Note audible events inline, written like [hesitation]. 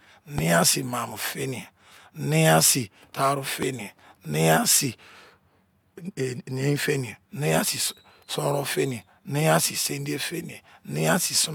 nein a sii maamọ-feni, nein a sii taarụ-feni, nein a sii [hesitation] nein-feni, nein a sii sọnrọn-feni, nein a sii sindiye-feni, nein a sii